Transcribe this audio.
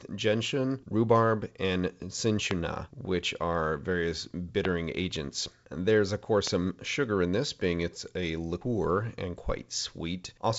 gentian, rhubarb, and cinchona, which are various bittering agents. There's, of course, some sugar in this, being it's a liqueur and quite sweet. Also,